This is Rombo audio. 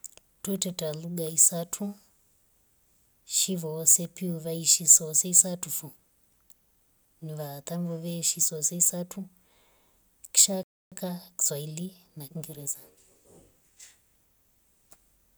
Tute taa lugha isatu shivo wesepio vaishiso weisatu tufoo nivaa tango vye shisose isatu. kichaka kiswahili na kingereza